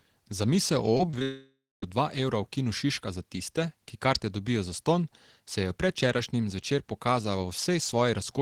Zamisel o obveznem dva evra v Kinu Šiška za tiste, ki karte dobijo zastonj, se je predvčerajšnjim zvečer pokazala v vsej svoji